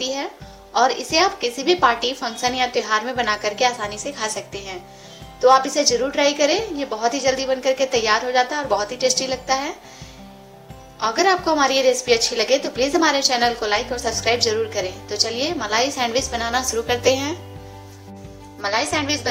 है और इसे आप किसी भी पार्टी फंक्शन या त्यौहार में बना करके आसानी से खा सकते हैं तो आप इसे जरूर ट्राई करें ये बहुत ही जल्दी बन करके तैयार हो जाता है और बहुत ही टेस्टी लगता है अगर आपको हमारी ये रेसिपी अच्छी लगे तो प्लीज़ हमारे चैनल को लाइक और सब्सक्राइब जरूर करें तो चलिए मलाई सैंडविच बनाना शुरू करते हैं मलाई सैंडविच